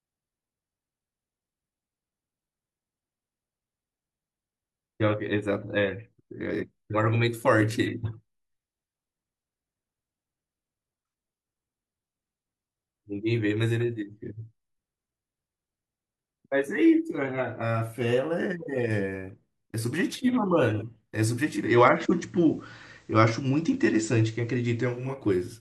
Pior que- Exato, é. É um argumento forte aí. Ninguém vê, mas ele existe. Mas é isso, né? a, a fé, ela é, é, é subjetiva, mano. É subjetiva. Eu acho, tipo, eu acho muito interessante quem acredita em alguma coisa.